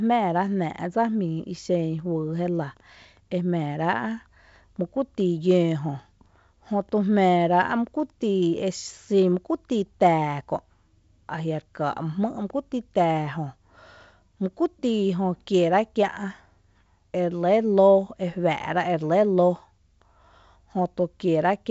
jmⱥⱥ rá’ jnⱥⱥ’ dsa ixen juyy la mý kuyy tii yǿǿ jö. Jötu j jmⱥⱥ rá’ mý kuyy tii exin mý kuyy tii tⱥⱥ kö’, ajia’ rekáa’ mý jmý’ mý kuyy tii tⱥⱥ jö, mý kuyy tii jö kierá’ ere lɇ lǿǿ, jÖtu kierá’